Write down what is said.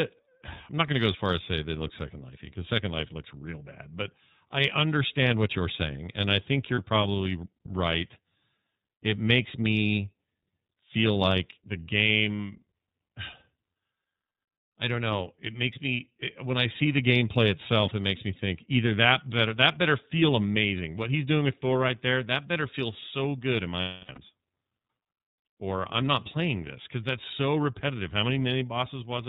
I'm not going to go as far as say they look Second Lifey because Second Life looks real bad, but I understand what you're saying, and I think you're probably right. It makes me feel like the game. I don't know. It makes me it, when I see the gameplay itself, it makes me think either that better that better feel amazing. What he's doing with Thor right there, that better feel so good in my hands. Or I'm not playing this because that's so repetitive. How many mini bosses was